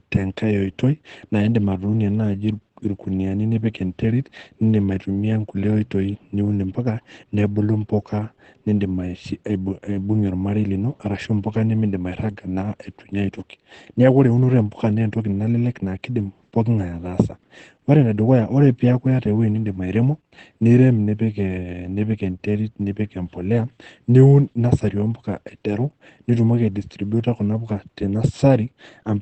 tenkae oitoi naa indim atuunie naji irkuniani nipik enterit , nindim aitumia nkulie oitoi , niun impuka ,nebulu mpuka nindim aibungie ormarei lino arashu mpuka nimidim airanga naa itu inyia aitoki . Neeku ore eunoto ompuka naa entoki nalelek naa kidim pooki ngae ataasa .Ore enedukuya ore peaku iyata ewueji nindim airemo, nirem, nipik ee , nipik enterit , nipik empolea, niun nursery ompuka aiteru ,ore pitumoki aidistrubutor kuna puka tenursery